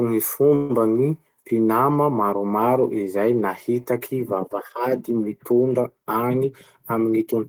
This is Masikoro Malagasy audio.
gny fomban'ny gny mpinama maromaro izay nahitaky vavahady mitondra any amin'ny